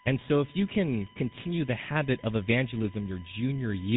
And so, if you can continue the habit of evangelism your junior year,